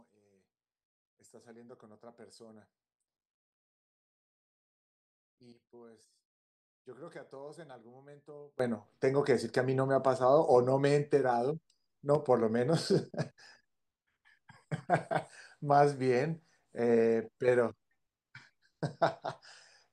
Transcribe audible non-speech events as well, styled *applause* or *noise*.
eh, está saliendo con otra persona. Y pues yo creo que a todos en algún momento, bueno, tengo que decir que a mí no me ha pasado o no me he enterado, no, por lo menos, *laughs* más bien, eh, pero... *laughs*